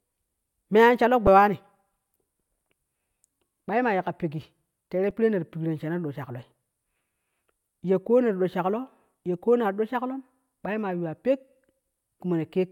me anshalo gbe waani, ɓai maa yika pekgi teeree piree neti pikron sheeno tido shaklo, ye ko netipo shaklo yeko ne ti doo shaklom ɓai maa yuwa pe kumono